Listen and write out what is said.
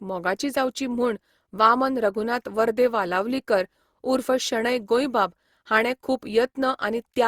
मोगाचीं जावची म्हूण वामन रघुनाथ वर्दे वालावलीकर उर्फ शणै गोंयबाब हाणें खूब यत्न आनी त्याग